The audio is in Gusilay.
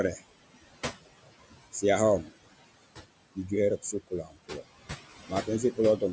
siyahoom nijuhé irok sipulohaam pulo marok éni sipulohutoom